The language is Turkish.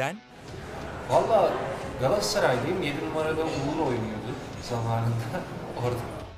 Valla Galatasaray'dayım, 7 numarada Uğur oynuyordu zamanında orada.